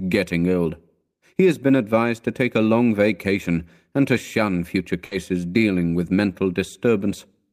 getting old. He has been advised to take a long vacation and to shun future cases dealing with mental disturbance.